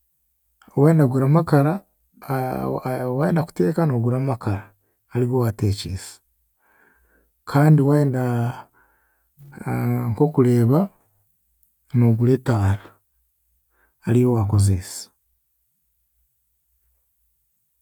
Waayenda kugura amakara, waayenda kuteeka, noogura amakara arigo waateekyesa, kandi waayenda nk'okureeba, noogura etaara ariyo waakozeesa.